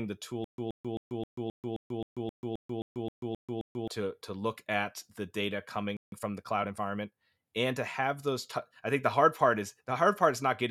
the tooling to to look at the data coming from the cloud environment and to have those t- I think the hard part is the hard part is not getting